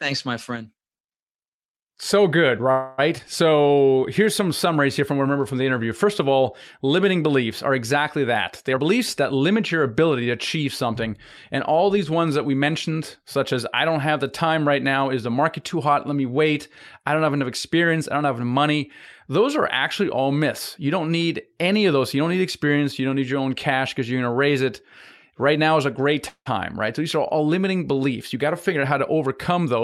Thanks, my friend. So good, right? So here's some summaries here from remember from the interview. First of all, limiting beliefs are exactly that. They are beliefs that limit your ability to achieve something. And all these ones that we mentioned, such as I don't have the time right now, is the market too hot, let me wait, I don't have enough experience, I don't have enough money, those are actually all myths. You don't need any of those. You don't need experience, you don't need your own cash because you're going to raise it right now is a great time, right? So these are all limiting beliefs. You got to figure out how to overcome those